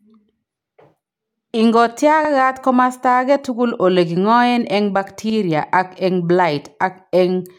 Ingotyagat komosta age tugul ole king'oen eng' baktiria ak eng' blight, ak eng'